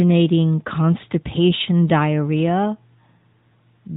Alternating constipation, diarrhea,